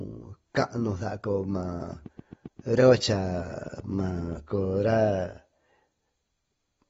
caanu saa coyo mara cuacha maa